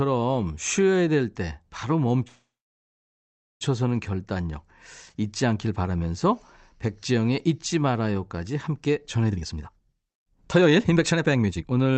것처럼 쉬어야 될 때 바로 멈춰서는 결단력 잊지 않길 바라면서 백지영의 잊지 말아요까지 함께 전해드리겠습니다. 토요일 인백션의 백뮤직 오늘